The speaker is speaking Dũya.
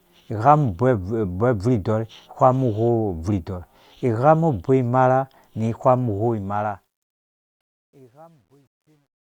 uboi abvurh idɔɔrh ihwam uwou abvurh idɔɔrh ighamum uboi imarha igham uboi itsem